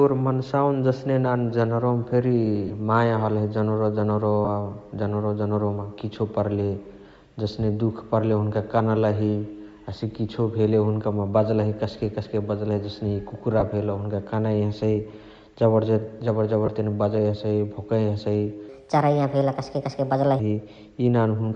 तोर मन्सावमा जसने नानु जनोरवमा फेरी माया हलही जनोरवा जनोरवमा किछो परले जसने दुख परले हुन्का कनलही । हसे किछो भेले हुनुका बजलही कसके कसके बजलही जसने कुकुरा भेल हुनुका कनइ हसइ । जबण जबण तेने बजइ हसइ, भोकइ हसइ । चराइया भेल कसके कसके बजलही । इ नानु